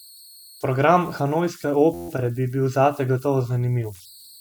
Program hanojske opere bi bil zate gotovo zanimiv!